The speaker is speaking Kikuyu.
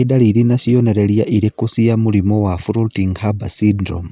ndariri na cionereria irĩkũ cia mũrimũ wa Floating Harbor syndrome?